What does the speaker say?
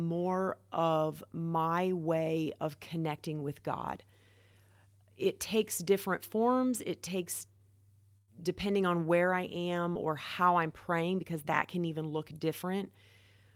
more of my way of connecting with God. It takes different forms, it takes depending on where I am or how I'm praying, because that can even look different.